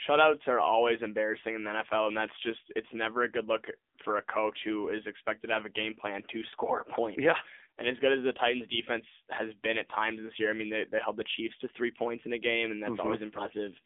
Shutouts are always embarrassing in the NFL, and that's just it's never a good look for a coach who is expected to have a game plan to score points. Yeah. And as good as the Titans defense has been at times this year, I mean, they, they held the Chiefs to three points in a game, and that's mm-hmm. always impressive.